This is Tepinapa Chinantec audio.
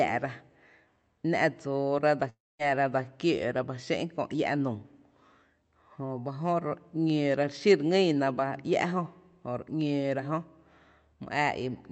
iää’ra ‘ná’ dsoora dse kiära, e dse kiǿǿ’ ra ba xé’n kööi iä’ nuu jöba jö re ‘ñǿǿ ra, re xí re ngÿÿna iä’ jö, jö re ‘ñǿǿ ra iä’ jö, mý ⱥⱥ í’